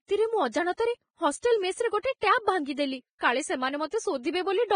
ରାତିରେ ମୁଁ ଅଜାଣତରେ ହଷ୍ଟେଲ ମେସ୍‌ରେ ଗୋଟେ ଟ୍ୟାପ୍ ଭାଙ୍ଗିଦେଲି, କାଳେ ସେମାନେ ମତେ ଶୋଧିବେ ବୋଲି